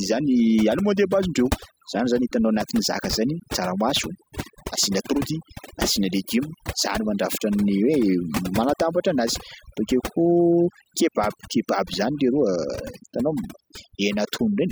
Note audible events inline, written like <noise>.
zany aliment de basendreo, zany zany hitanao anatin'ny zaka zany: tsaramaso asiana atody, asiana legioma, zany mandrafitra ny hoe manatambatra anazy. Bakeo koa kebab, kebab zany leroa <hesitation> hitanao hena atono reny